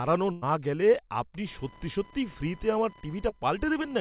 সারানো না গেলে আপনি সত্যি সত্যিই ফ্রিতে আমার টিভিটা পাল্টে দেবেন